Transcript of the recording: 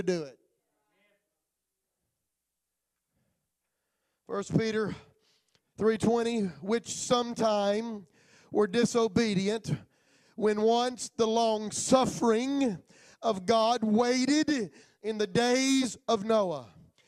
do it. First Peter 3:20 which sometime were disobedient when once the long suffering of God waited in the days of Noah.